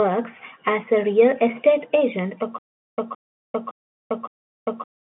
works as a real estate agent according